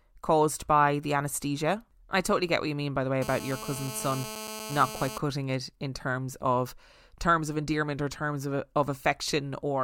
caused by the anesthesia? I totally get what you mean, by the way, about your cousin's son not quite cutting it in terms of terms of endearment or terms of, of affection or